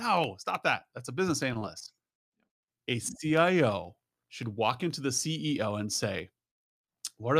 no, stop that. That's a business analyst. A CIO should walk into the CEO and say, what are